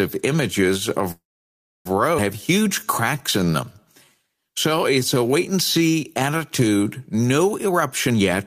images of roads have huge cracks in them. So it's a wait and see attitude. No eruption yet,